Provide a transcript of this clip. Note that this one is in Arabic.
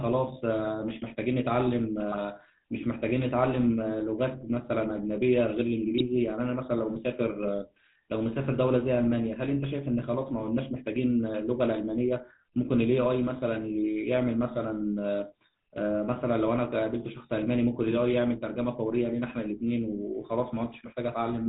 خلاص مش محتاجين نتعلم مش محتاجين نتعلم لغات مثلا أجنبية غير الإنجليزي يعني أنا مثلا لو مسافر لو مسافر دولة زي ألمانيا هل أنت شايف إن خلاص ما عدناش محتاجين اللغة الألمانية ممكن ال AI مثلا يعمل مثلا مثلا لو أنا قابلت شخص ألماني ممكن ال AI يعمل ترجمة فورية لينا إحنا الاتنين وخلاص ما عدتش محتاج أتعلم